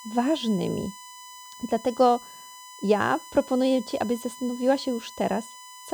ważnymi. Dlatego ja proponuję Ci, abyś zastanowiła się już teraz, co